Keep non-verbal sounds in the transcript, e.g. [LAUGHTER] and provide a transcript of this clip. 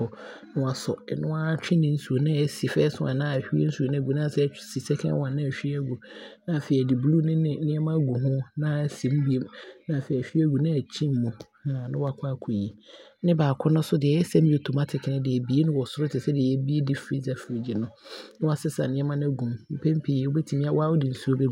,ɛno aa twe ne nsuo na aasi First one, na aahwie nsuo no aagu, na asane atwe asi second one na aahwie aagu na afei ɛde blue no ne nneɛma aagu hu na aasi mu bio, na afei ahwie agu na afei akyin mu. [HESITATION] Na afei waakɔ akɔyi. Ne baako no nso deɛ ɛyɛ semi-automatic no nso deɛ yɛbue no wɔ soro sɛnea yɛɛbue deep freezer fridge no. Na waasesa nneɛma no agu mu, mpen bio waa wobɛtumi na wo de nsuo aagu